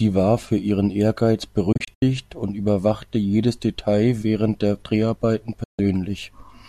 Sie war für ihren Ehrgeiz berüchtigt und überwachte jedes Detail während der Dreharbeiten persönlich.